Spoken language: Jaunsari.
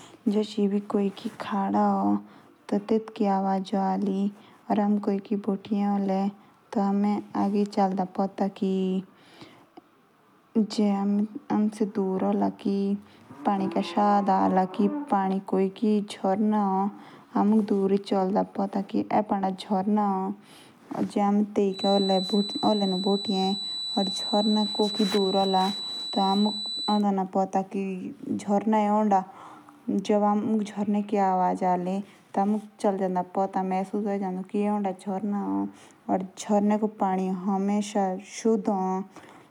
जेश कोकी खड़ा ह। टी हैम टाइक बीके द रोल। टी टेटके आवाज आओ अमुक। टी अमुक टेका पता चलदा कि कोके ए खड़ा